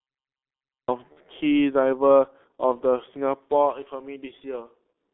of key diver of the Singapore economy this year